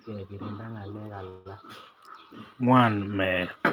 Ng'wan meet